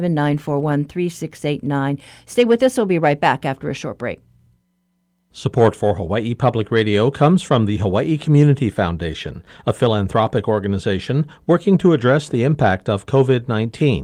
941 3689. Stay with us. We'll be right back after a short break. Support for Hawaii Public Radio comes from the Hawaii Community Foundation, a philanthropic organization working to address the impact of COVID 19.